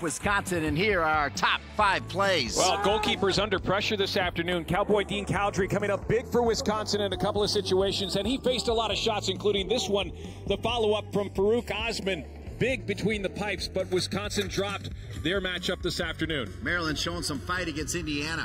Wisconsin. And here are our top five plays. Well, goalkeepers under pressure this afternoon. Cowboy Dean Cowdrey coming up big for Wisconsin in a couple of situations, and he faced a lot of shots, including this one, the follow-up from Farouk Osman big between the pipes, but Wisconsin dropped their matchup this afternoon. Maryland showing some fight against Indiana.